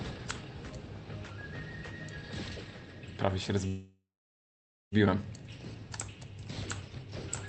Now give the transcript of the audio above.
prawie się rozbiłem.